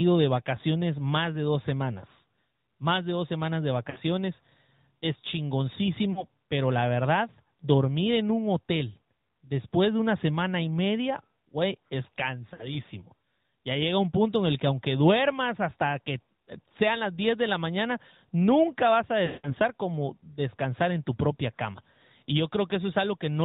ido de vacaciones más de dos semanas más de dos semanas de vacaciones. Es chingoncísimo, pero la verdad, dormir en un hotel después de una semana y media, güey, es cansadísimo. Ya llega un punto en el que aunque duermas hasta que sean las 10 de la mañana, nunca vas a descansar como descansar en tu propia cama. Y yo creo que eso es algo que no